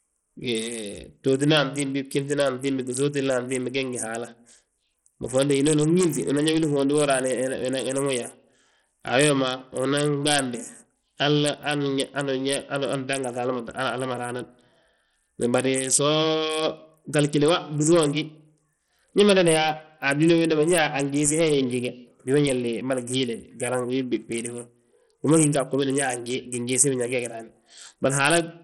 Wee btootina antimbi, ginŧina antimbi, msóotina antimbi, ge gi ngi Haala. Mbon fondi hinooni ungiŧi unan yaa wili unhondi we raani nan wi yaa, a wee ma unan ɓande, halla hanu udan gaŧa hala ma raa nan. Iyoo, bari so galigile blúŧi ma gí, ñe madana yaa, adúniyaa, wiinda ma, ñe angiisi hee hi ingíy, boli gihiile garaŋ, wi béedi wo, wi ma gina a bgo biinda wii gingiisi biñaŋ gee gi raani. Bari Haala